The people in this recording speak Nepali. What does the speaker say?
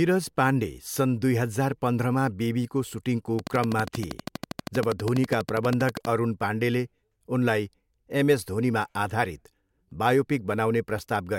नीरज पाण्डे सन दुई हजार पन्ध्रमा बेबीको सुटिङको क्रममा थिए जब धोनीका प्रबन्धक अरुण पाण्डेले उनलाई एमएस धोनीमा आधारित बायोपिक बनाउने प्रस्ताव